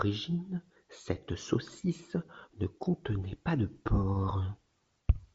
l'origine, cette saucisse ne contenait pas de porc.